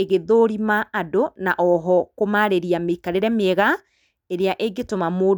ĩgĩthũrima andũ na oho kũmarĩria mĩikarĩre mĩega ĩrĩa ĩngĩtũma